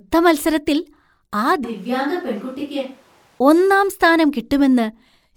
നൃത്തമത്സരത്തിൽ ആ ദിവ്യാംഗ പെണ്‍കുട്ടിക്ക് ഒന്നാം സ്ഥാനം കിട്ടുമെന്ന്